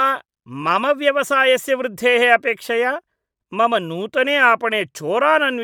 मम व्यवसायस्य वृद्धेः अपेक्षया, मम नूतने आपणे चोरान्